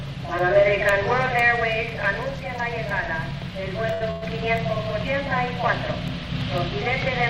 Pan American World Airways anuncia la llegada del vuelo 584, continente de